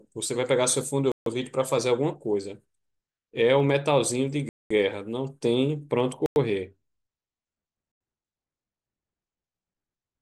você vai pegar seu fundo de ouvido para fazer alguma coisa. É o metalzinho de guerra, não tem pronto correr.